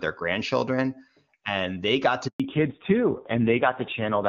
their grandchildren and they got to be kids too and they got to channel